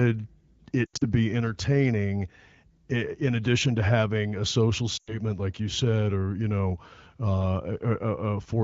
it to be entertaining in addition to having a social statement, like you said, or you know, uh, a, a,